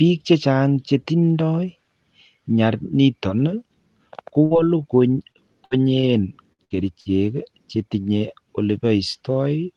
Biik chechaang; chetindo nyar niiton kowaalu konye en kerichek chetiinye ole baysto